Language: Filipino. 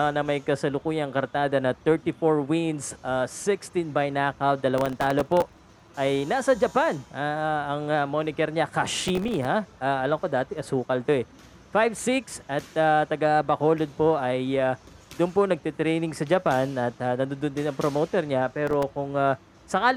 na may kasalukuyang kartada na 34 wins, uh, ah, 16 by knockout, dalawang talo po ay nasa Japan. Uh, ang uh, moniker niya Kashimi ha. Uh, alam ko dati asukal to eh. 5'6 at uh, taga Bacolod po ay uh, doon po nagte-training sa Japan at uh, nandoon din ang promoter niya pero kung uh, sakaling